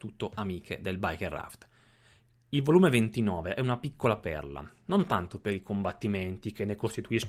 amiche del Biker Raft. Il volume 29 è una piccola perla, non tanto per i combattimenti che ne costituiscono